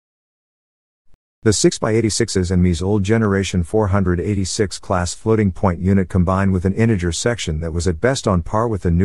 The 6x86s and MII's old generation 486 class floating point unit combined with an integer section that was at best on par with the